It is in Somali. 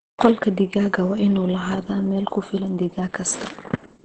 Qolka digaaga waa inuu lahaadaa meel ku filan digaag kasta.